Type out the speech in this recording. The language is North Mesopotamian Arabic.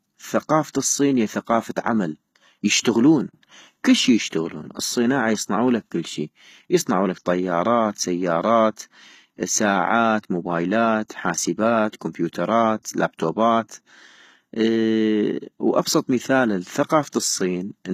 ثقافة الصين هي ثقافة عمل، يشتغون، كشي يشتغلون - الصناعة يصنعولك كل شيء يصنعولك طيارات سيارات ساعات موبايلات حاسبات كومبيوترات لابتوبات أاا ، وابسط مثال لثقافة الصين